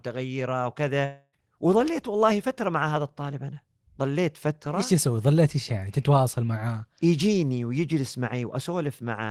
متغيره وكذا وظليت والله فتره مع هذا الطالب انا ظليت فتره ايش يسوي ظليت ايش يعني؟ تتواصل معاه؟ يجيني ويجلس معي واسولف معه